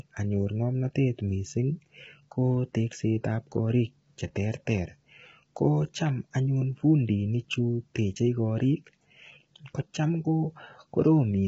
anyor ngomnatet missing, ko teksetab korik che terter. Kocham anyun fundinik cchu teche korik, kocham ko korom